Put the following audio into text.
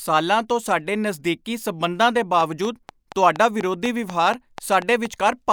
ਸਾਲਾਂ ਤੋਂ ਸਾਡੇ ਨਜ਼ਦੀਕੀ ਸਬੰਧਾਂ ਦੇ ਬਾਵਜੂਦ ਤੁਹਾਡਾ ਵਿਰੋਧੀ ਵਿਵਹਾਰ ਸਾਡੇ ਵਿਚਕਾਰ